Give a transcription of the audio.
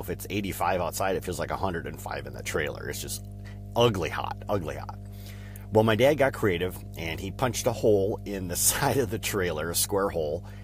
if it's 85 outside, it feels like 105 in the trailer. It's just ugly hot, ugly hot. Well, my dad got creative and he punched a hole in the side of the trailer, a square hole,